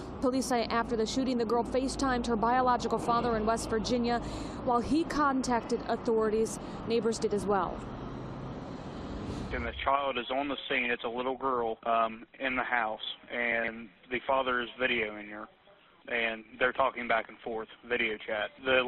Police say after the shooting, the girl FaceTimed her biological father in West Virginia. While he contacted authorities, neighbors did as well and the child is on the scene. It's a little girl um, in the house, and the father is videoing her. And they're talking back and forth, video chat. The